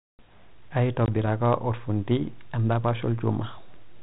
Aitobiraka olfundi endapash olchuma.